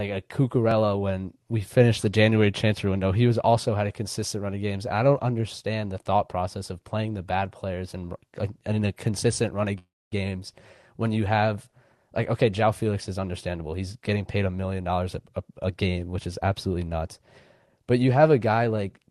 like a Cucurella when we finished the January transfer window. He was also had a consistent run of games. I don't understand the thought process of playing the bad players and, and in a consistent run of games when you have like okay, João Felix is understandable. He's getting paid a million dollars a game, which is absolutely nuts. But you have a guy like